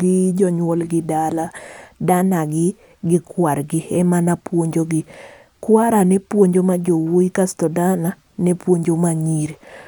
gi jonuolgi dala, dana gi gi kwargi ema ne puonjogi. Kwara ne puonjo ma jowuoyi, kasto dana ne puonjo ma nyiri.